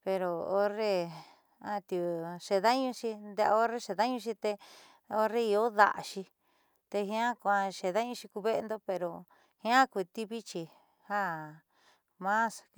pero horre atiuu xeeda'añuxi horre xeeda'añuxi horre io da'axi te jiaa kuja xeeda'añuxi ku ve'endo pero jiaa ku ti vichi ja mas que